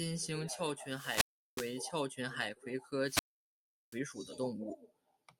金星鞘群鞘群海葵科属的动物。